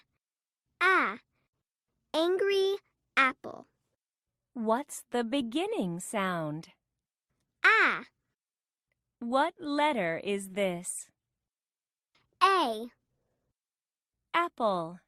ah. Angry apple. What's the beginning sound? Ah. What letter is this? A. Apple.